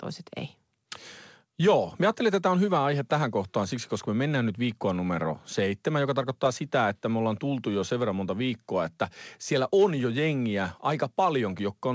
toiset ei. Joo, me ajattelin, että tämä on hyvä aihe tähän kohtaan siksi, koska me mennään nyt viikkoon numero seitsemän, joka tarkoittaa sitä, että me ollaan tultu jo sen verran monta viikkoa, että siellä on jo jengiä aika paljonkin, jotka on